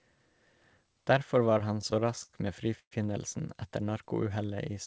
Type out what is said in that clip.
Derfor var han så rask med frifinnelsen etter narko-uhellet i